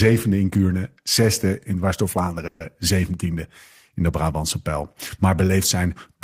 zevende in Kuurne, zesde in Dwars Vlaanderen, zeventiende in de Brabantse pijl. Maar beleeft zijn